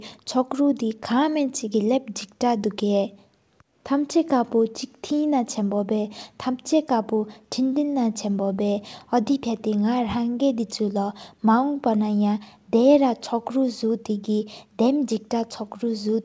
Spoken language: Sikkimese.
གི་ལབ་ཏེ་གཟིགས་ཏ་དུ་ཀ་ཐམ་ཆ་ཀློག་བཞིན་འཁོར་དང་། ལོ་ཆང་བོ་བརལ་ཐམ་ཚ་གངས་པོ་བསྟིན་དིལ་ན། ཆང་བོ་བརལ་སྐྱེད་སྦྱིང་དབྱར་ཨདི་ནག་ལོ་དི་ཆུ་ལོ། མང་པོ་ནང་དེས་ར་ཆོག་རུ་འཚོད་གི་དེམ།